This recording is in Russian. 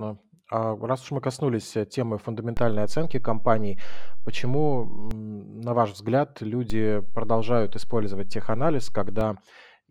А раз уж мы коснулись э, темы фундаментальной оценки компаний, почему, на ваш взгляд, люди продолжают использовать теханализ, когда